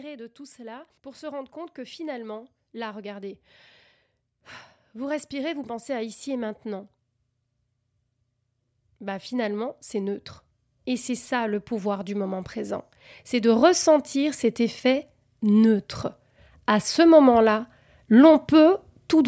de tout cela pour se rendre compte que finalement, là, regardez, vous respirez, vous pensez à ici et maintenant. Bah finalement, c'est neutre. Et c'est ça le pouvoir du moment présent. C'est de ressentir cet effet neutre. À ce moment-là, l'on peut tout